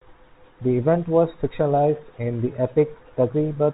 The event was fictionalized in the epic "Taghribat